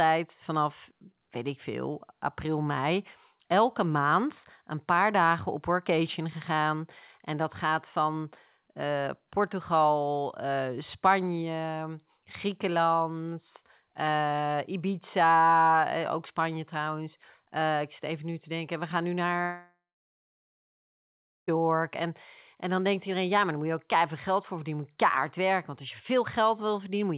altijd vanaf, weet ik veel, april, mei, elke maand een paar dagen op workation gegaan. En dat gaat van eh, Portugal, eh, Spanje, Griekenland, eh, Ibiza, ook Spanje trouwens. ik zit even nu te denken, we gaan nu naar York. En en dan denkt iedereen, ja, maar dan moet je ook keihard geld voor verdienen, moet werken. Want als je veel geld wil verdienen, moet